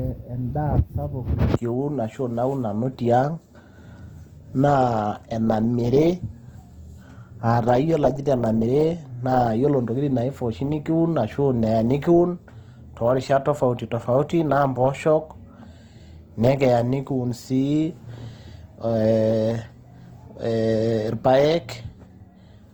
endaa sapuk naun nanu tiang naa, enamiri aa taa ajito enamiri naa iyiolo intokiting naifaa anaa inikiun too irishat tofauti tofauti naa impooshok, neya nikiun sii ilpaek,